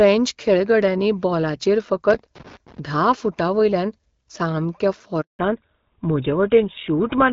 French खेळगड्यांनी बॉलाचेर फकत धा फूटांवयल्यान सामक्या फोर्सान म्हजेवटेन शूट